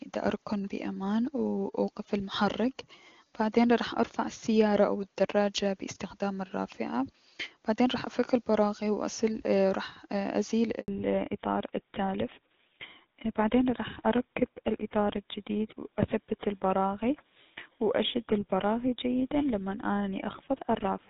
د اركن بأمان و اوقف المحرك، و بعدين راح ارفع السيارة او الدراجة بأستخدام الرافعة، و بعدين راح افك البراغي و اسل- ازيل الأطار التالف، اي - بعدين راح اركب الأطار الجديد و اثبت البراغي، و اشد البراغي جيدا لمن اخفض الرافعة.